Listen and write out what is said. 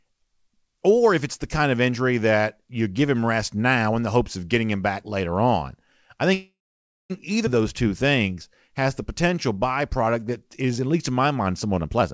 or if it's the kind of injury that you give him rest now in the hopes of getting him back later on. I think either of those two things has the potential byproduct that is, at least in my mind, somewhat unpleasant.